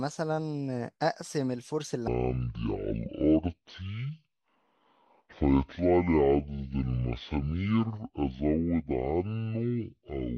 مثلا اقسم الفورس اللي عندي على الار تي فيطلع لي عدد المسامير ازود عنه